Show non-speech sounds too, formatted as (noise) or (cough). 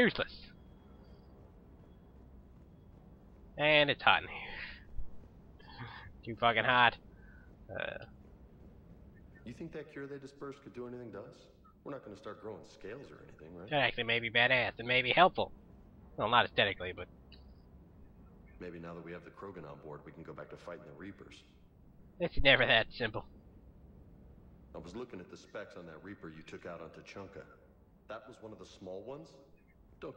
Useless. And it's hot in here. Too (sighs) fucking hot. Uh, you think that cure they dispersed could do anything to us? We're not going to start growing scales or anything, right? That actually may be badass and may be helpful. Well, not aesthetically, but... Maybe now that we have the Krogan on board, we can go back to fighting the Reapers. It's never that simple. I was looking at the specs on that Reaper you took out on Tuchanka. That was one of the small ones? Don't